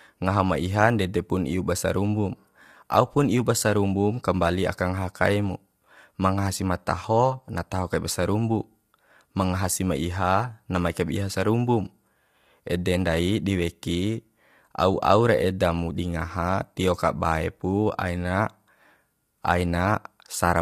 ngaha ma iha ndede pun iu ba sarumbum au pun iu ba sarumbum kambali aka ngaha kai mu ma ngaha si ma taho na tahi kaiba sarumbu mu mangaha si ma iha na mai kaib iha sarumbum ede ndai di weki au au ra eda mu di ngaha tio kabae pu aina aina sarapa